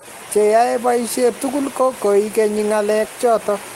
che yae boishet tugul ko koigenyi ngalek chotok